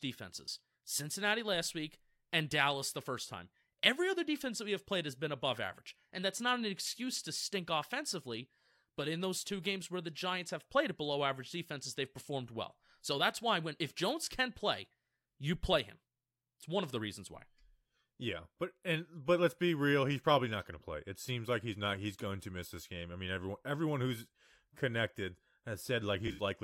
defenses. Cincinnati last week and Dallas the first time. Every other defense that we have played has been above average. And that's not an excuse to stink offensively, but in those two games where the Giants have played at below average defenses, they've performed well. So that's why when if Jones can play, you play him. It's one of the reasons why. Yeah, but and but let's be real, he's probably not going to play. It seems like he's not. He's going to miss this game. I mean, everyone everyone who's connected has said like he's likely